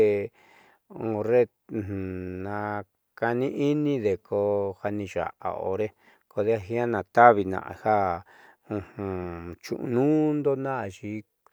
te horre naaka'ani'inide ja nixa'a hore kodeja di jiaa naata'avi na'a ja xu'unuundo naa ayii